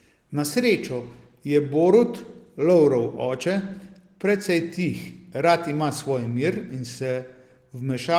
Na srečo je Borut, Lovrov oče, precej tih, rad ima svoj mir in se vmešava,